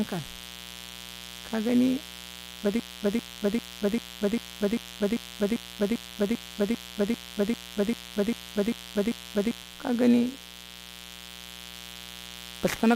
kakani badikit kagani adda thikna